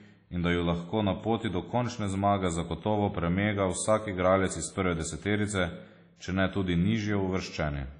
in da ju lahko na poti do končne zmage zagotovo premega vsak igralec iz prve deseterice, če ne tudi nižjeuvrščeni.